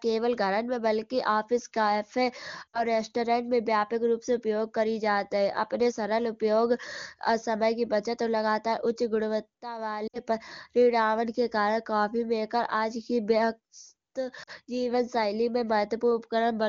केवल घरन में बल्कि ऑफिस कैफे रेस्टोरेंट में व्यापक रूप से उपयोग करी जात है। अपने सरल उपयोग और समय की बचत और लगातार उच्च गुणवत्ता वाले के करण कॉफी मेकर आज की व्यस्त जीवन शैली में महत्वपूर्ण